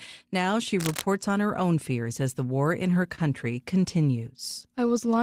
Now she reports on her own fears as the war in her country continues. I was lying